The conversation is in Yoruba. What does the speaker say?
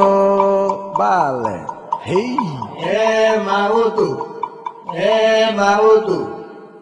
sọ̀rọ̀ balẹ̀. ẹ máa wò tó ẹ máa wò tó